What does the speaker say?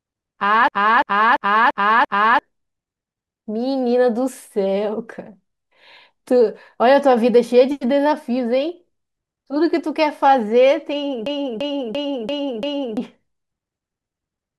Ah, Menina do céu, cara. Tu, olha a tua vida cheia de desafios, hein? Tudo que tu quer fazer, tem,